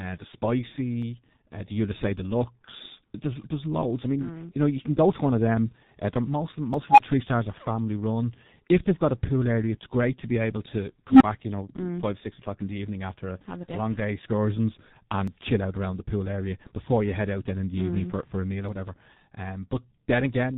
uh, the spicy uh, the Ulysses Deluxe. There's there's loads. I mean, mm. you know, you can go to one of them. Uh, most of, most three stars are family run. If they've got a pool area, it's great to be able to come back. You know, mm. five six o'clock in the evening after a, a, a, long day excursions and chill out around the pool area before you head out then in the mm. evening for, for a meal or whatever. Um, but then again,